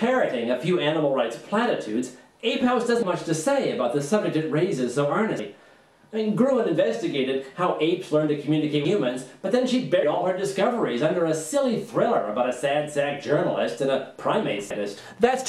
parroting a few animal rights platitudes, Ape House doesn't much to say about the subject it raises so earnestly. I mean, Gruen investigated how apes learn to communicate humans, but then she buried all her discoveries under a silly thriller about a sad sack journalist and a primate scientist. That's